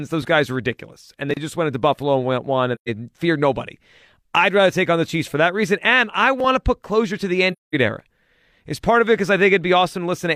those guys are ridiculous. And they just went into Buffalo and went one, and they feared nobody. I'd rather take on the Chiefs for that reason. And I want to put closure to the Andy Reid era. It's part of it because I think it'd be awesome to listen to